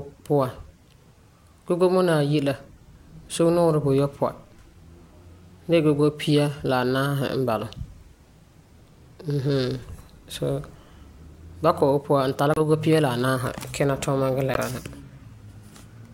puan, gogo muuna ayi la sugenuure buyopɔi de'e gogo muuna pia la anaasi n bala mm hmm. So bakɔi woo puan n tari gogo pia la anaasi kina tuuma gee lɛbera na.